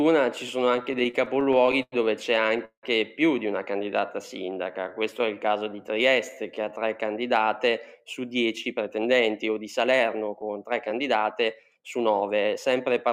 ci sono anche dei capoluoghi dove c'è anche più di una candidata sindaca, questo è il caso di Trieste che ha tre candidate su dieci pretendenti o di Salerno con tre candidate su nove. Sempre